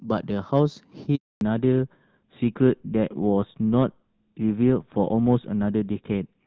but the house hid another secret that was not revealed for almost another decade